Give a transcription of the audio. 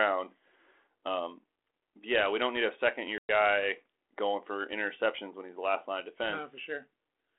ground. Um, yeah, we don't need a second year guy going for interceptions when he's the last line of defense. No, for sure.